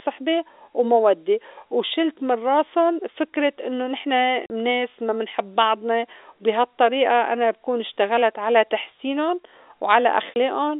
صحبة ومودّة وشلت من راسُن فِكرة إنّو نحن ناس ما منحب بعضنا بي هال طّريقة أنا بكون اشتغلت على تحسينٌ وعلى أخلائهن